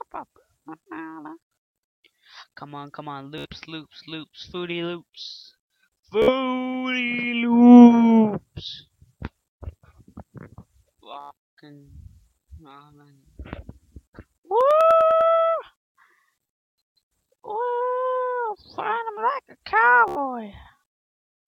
come on come on loops loops loops foodie loops booty loops. Walking, Marlon. Woo! Woo! Flying them like a cowboy.